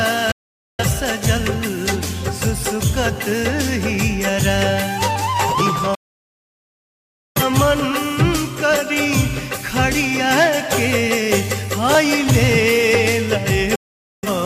सजल सुसुकत हियरा नमन करी खड़िया के हाई ले